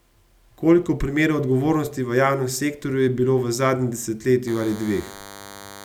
Koliko primerov odgovornosti v javnem sektorju je bilo v zadnjem desetletju ali dveh?